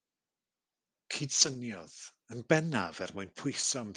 Cydsyniodd, yn bennaf er mwyn pwyso am